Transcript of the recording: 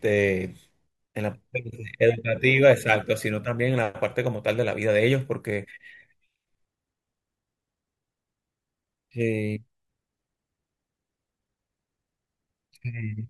este, en la parte pues, educativa, exacto, sino también en la parte como tal de la vida de ellos, porque... Sí, sí.